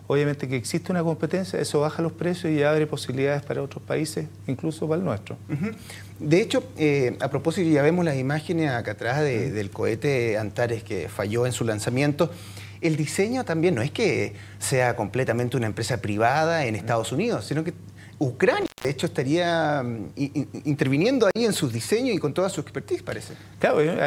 Obviamente que existe una competencia, eso baja los precios y abre posibilidades para otros países, incluso para el nuestro. De hecho, eh, a propósito, ya vemos las imágenes acá atrás del cohete Antares que falló en su lanzamiento. El diseño también no es que sea completamente una empresa privada en Estados Unidos, sino que Ucrania, hecho, estaría mm, interviniendo ahí en sus diseños y con toda su expertise, parece. Claro, eh,